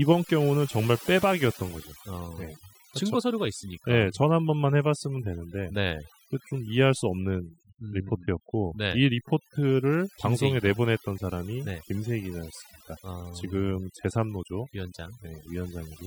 이번 경우는 정말 빼박이었던 거죠. 어. 예. 그러니까 증거 서류가 있으니까. 네, 전한 번만 해봤으면 되는데 네. 그 좀 이해할 수 없는 음... 리포트였고 네. 이 리포트를 방송에 내보냈던 사람이 네. 김세 희 기자였습니다. 아... 지금 제3노조 위원장, 네, 위원장이고요.